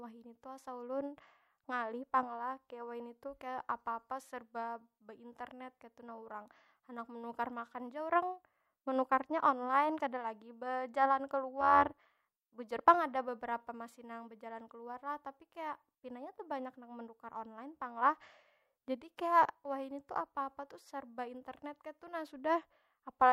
wahini tu asa ulun, ngalih pang lah. Kaya wahini tu kaya apa- apa serba beinternet kaytu nah urang. Handak menukar makan ja urang, menukarnya online. Kada lagi bejalan keluar. Bujur pang ada beberapa masih nang bejalan keluar lah. Tapi kaya, pinanya tebanyak nang menukar online pang lah. Jadi kaya, wahini tu apa- apa tu serba internet kaytu nah sudah. Apalagi